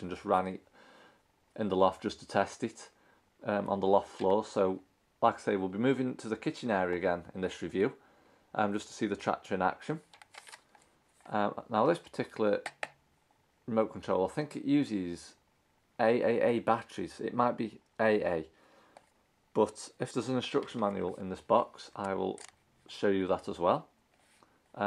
and just ran it in the loft just to test it um, on the loft floor. So like I say, we'll be moving to the kitchen area again in this review um, just to see the tractor in action. Um, now this particular remote control, I think it uses AAA batteries. It might be AA. But if there's an instruction manual in this box, I will show you that as well.